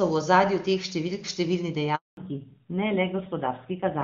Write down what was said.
v ozadju teh številk številni dejavniki, ne le gospodarski